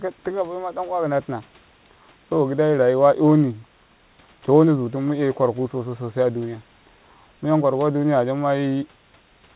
bai ma ɗ an uwaka na tina saboka gi ɗ ai rayuwa 'yani cawani zutum mu'yay kwara ku sasa sosai a ɗ uniya mu'yan kwaraku a ɗ uniya jajjmu mayi